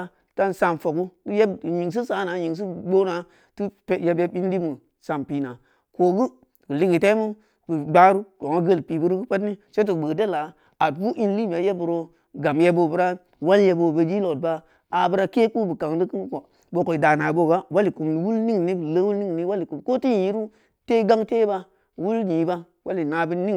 tan san fogu yed nyingsi sana nyisi gboona teu pe yeb-yeb in lin san pina kooh geu kum ligeu temu keu gba’aru keu ong a gel pi biri geu pad ni seito gboo della ad vuu in limbeya yeb beuro gam yeb obeura wal yeb o beud yil odba abura kà ku beu kang deu kein kou boko beu da na booga wali kum wul ningne beu lee wul ningne wali kum ko teu nyi ru the gang the ba wul nyi ba wal i na beud